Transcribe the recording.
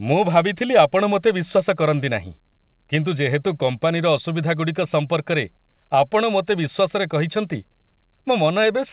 ମୁଁ ଭାବିଥିଲି ଆପଣ ମୋତେ ବିଶ୍ୱାସ କରନ୍ତି ନାହିଁ, କିନ୍ତୁ ଯେହେତୁ କମ୍ପାନୀର ଅସୁବିଧାଗୁଡ଼ିକ ସମ୍ପର୍କରେ ଆପଣ ମୋତେ ବିଶ୍ୱାସରେ କହିଛନ୍ତି, ମୋ ମନ ଏବେ